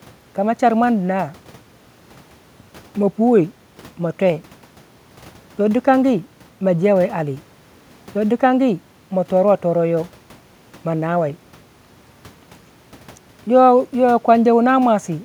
kama char mwan dina ma puwai ma twe jor dikan gi ma jewei yi alli jor dikan gi ma toruwei toro yau ma nawei yo yo kwanja wuna mwasi